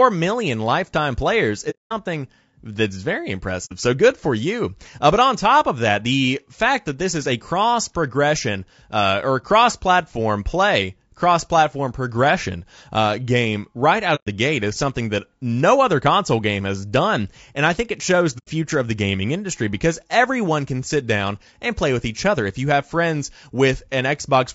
million lifetime players is something that's very impressive. So good for you. Uh, but on top of that, the fact that this is a cross progression uh, or cross platform play cross platform progression uh, game right out the gate is something that no other console game has done. And I think it shows the future of the gaming industry because everyone can sit down and play with each other. If you have friends with an Xbox